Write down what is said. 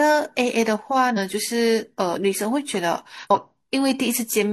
得 AA 的话呢，就是呃，女生会觉得哦。因为第一次见